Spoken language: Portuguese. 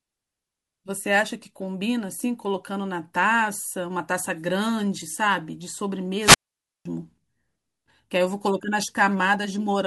Você acha que combina assim, colocando na taça, uma taça grande, sabe? De sobremesa mesmo? Que aí eu vou colocando as camadas de